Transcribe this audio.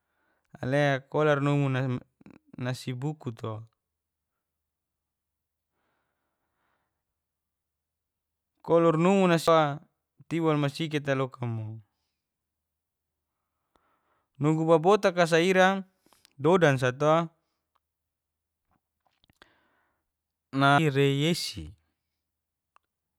ira kolar numu nasibukuto kolornumu tiwal masikita lokamo nugu babotaka sa ira dodan sa to natagi rei yesi